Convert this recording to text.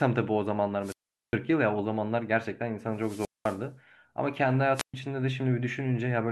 tabii o zamanlar 30-40 yıl ya o zamanlar gerçekten insanı Ama kendi hayatım içinde de şimdi bir düşününce ya böyle